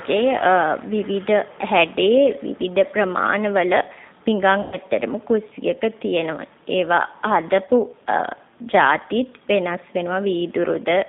වගේ විවිධ හැඩේ ඉඩ ප්‍රමාණවල පිඟන් ඇත්තටම කුස්සියක තියනවා. ඒවා හදපු ජාතිත් වෙනස් වෙනවා වීදුරු ද